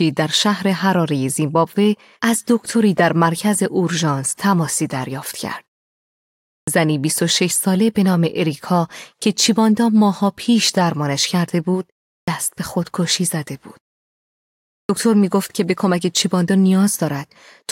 در شهر حراره زیمبابوه از دکتری در مرکز اورژانس تماسی دریافت کرد. زنی 26 ساله به نام اریکا که چیباندا ماها پیش درمانش کرده بود دست به خودکشی زده بود. دکتر گفت که به کمک چیباندا نیاز دارد